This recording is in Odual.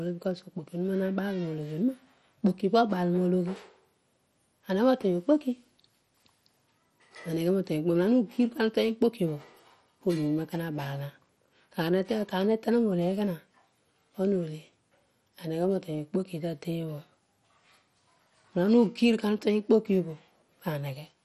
olo cus okpoki onuna nabaal nehi nologhi anuna okpoki pobaalnehi nologhi enegho noteny okpoki eneghe noteny okpoki if ana uteny nokpki obho pologhi onuna nabaal ma aneghe noteny okpoki tade obho acybe noteny okpoki